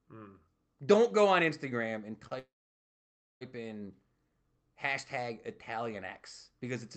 Mm. Don't go on Instagram and type in hashtag ItalianX because it's